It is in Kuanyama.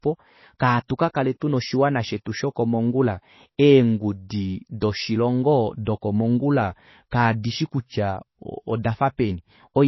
kahatukakale tuna oshiwana shetu shokomongula eengudi doshilongo dokomongula kadishi kutya odafa peni